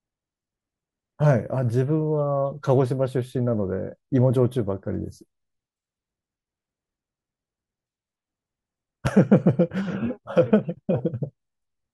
はい。あ、自分は鹿児島出身なので、芋焼酎ばっかりです。